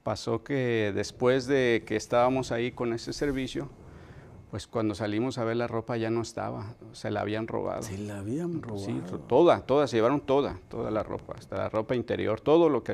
pasó que después de que estábamos ahí con ese servicio, pues cuando salimos a ver la ropa ya no estaba, se la habían robado. Se la habían robado. Sí, toda, toda, se llevaron toda, toda la ropa, hasta la ropa interior, todo lo que